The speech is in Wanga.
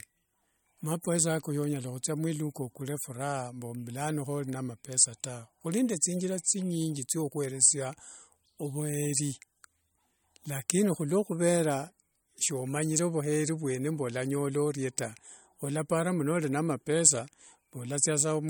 mapesa ako so nyala khuthia mwiluka khukula furaa tawe mbulano kholi na mapesa tawe. Khuli nende thinjira thinyingi ethiouhueresia ovuyeri lakini okhuvera shomanyire vukheri vwene walanyola orie taa, walapara noli nende mapesa walathiasa